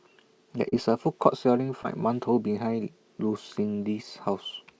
There IS A Food Court Selling Fried mantou behind Lucindy's House